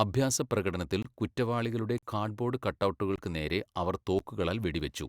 അഭ്യാസപ്രകടനത്തിൽ കുറ്റവാളികളുടെ കാർഡ്ബോർഡ് കട്ടൗട്ടുകൾക്ക് നേരെ അവർ തോക്കുകളാൽ വെടിവച്ചു.